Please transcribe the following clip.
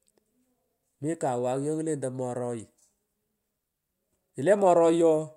mi kawagh nyokulentoy moroy inyle moroy ooh